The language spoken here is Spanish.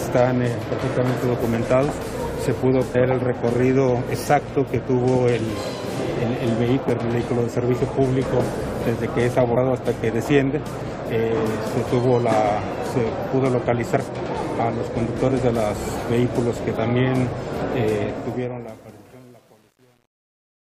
están eh, perfectamente documentados. Se pudo obtener el recorrido exacto que tuvo el, vehículo, el vehículo de servicio público desde que es abordado hasta que desciende. se, pudo localizar a los conductores de los vehículos que también tuvieron la aparición, la colisión